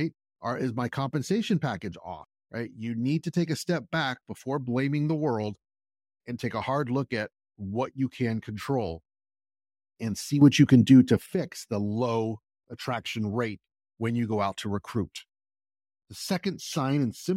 right? Or is my compensation package off, right? You need to take a step back before blaming the world and take a hard look at what you can control and see what you can do to fix the low attraction rate when you go out to recruit. The second sign and